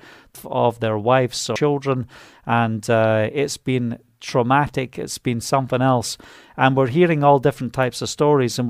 of their wives or children, and uh, it's been traumatic, it's been something else. And we're hearing all different types of stories. And